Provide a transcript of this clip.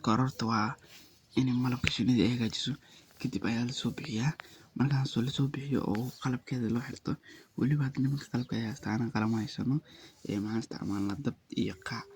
hore hort waa ini malabk shinada ay hegaajiso, kidib ayaa lisoobixiyaa, markaas oo lisoobixiyo oo qalabkedh loo xirto, walib nimank qalab ayaay haystaan aniga qalab mahaysano, maxan istacmalnaa dab iyo qac